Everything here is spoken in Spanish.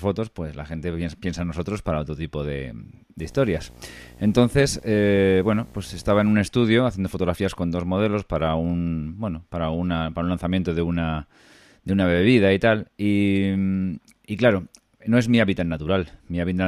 fotos, pues la gente piensa en nosotros para otro tipo de, historias. Entonces, eh, bueno, pues estaba en un estudio haciendo fotografías con dos modelos para un, bueno, para una, para un lanzamiento de una, de una bebida y tal, y claro, no es mi hábitat natural. Mi hábitat